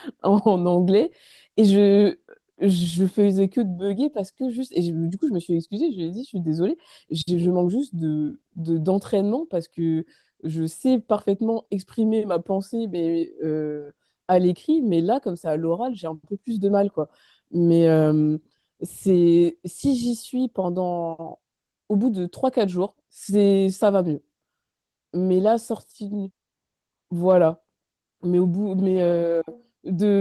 en, en anglais et je, je faisais que de bugger parce que juste, et je- du coup, je me suis excusée, je lui ai dit, je suis désolée, je, je manque juste de, de, d'entraînement parce que je sais parfaitement exprimer ma pensée mais, euh, à l'écrit, mais là, comme ça, à l'oral, j'ai un peu plus de mal, quoi. Mais euh, c'est si j'y suis pendant, au bout de trois quatre jours, c'est ça va mieux. Mais là, sortie, voilà. Mais au bout, mais euh, de,